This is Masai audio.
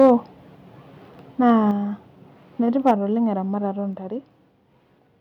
naa, enetipat oleng eramatata oo ntare,